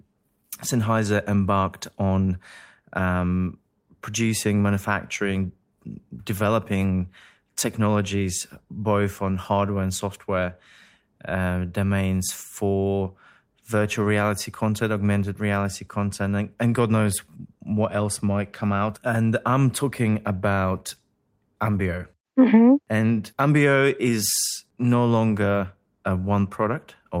Sennheiser embarked on um, producing, manufacturing, developing technologies both on hardware and software uh, domains for virtual reality content, augmented reality content, and, and God knows what else might come out. And I'm talking about AMBEO. Mm-hmm. And AMBEO is no longer a one product or